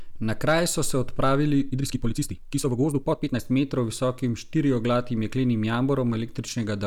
Na kraj so se odpravili idrijski policisti, ki so v gozdu pod petnajst metrov visokim štirioglatim jeklenim jamborom električnega